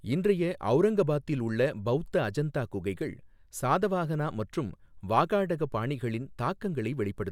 இன்றைய ஔரங்கபாத்தில் உள்ள பௌத்த அஜந்தா குகைகள் சாதவாஹனா மற்றும் வாகாடக பாணிகளின் தாக்கங்களை